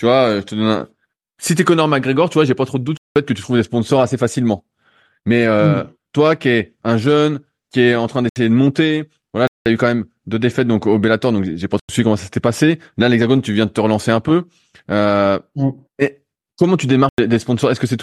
tu vois, je te donne un, si t'es Conor McGregor, tu vois, j'ai pas trop de doute fait que tu trouves des sponsors assez facilement. Mais euh, mm. toi, qui es un jeune, qui est en train d'essayer de monter, voilà, t'as eu quand même deux défaites donc au Bellator, donc j'ai pas su comment ça s'était passé. Là, l'Hexagone, tu viens de te relancer un peu. Euh, mm. et comment tu démarches des, sponsors Est-ce que c'est